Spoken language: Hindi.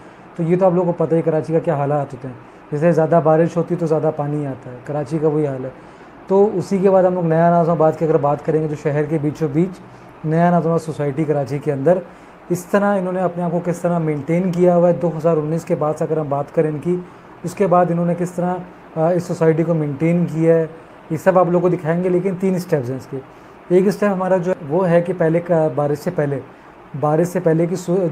तो ये तो आप लोगों को पता ही कराची का क्या हालात होते हैं जैसे ज़्यादा बारिश होती तो ज़्यादा पानी आता है कराची का वही हाल है तो उसी के बाद हम लोग नया नाजमाबाद की अगर बात करेंगे जो शहर के बीचों बीच नया नाजमाबाद सोसाइटी कराची के अंदर इस तरह इन्होंने अपने आप को किस तरह मेंटेन किया हुआ है 2019 के बाद से अगर हम बात करें इनकी उसके बाद इन्होंने किस तरह इस सोसाइटी को मेंटेन किया है ये सब आप लोगों को दिखाएंगे लेकिन तीन स्टेप्स हैं इसके एक स्टेप हमारा जो वो है कि पहले बारिश से पहले बारिश से पहले की जो